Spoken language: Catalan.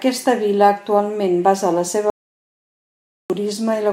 Aquesta vila actualment basa la seva turisme i la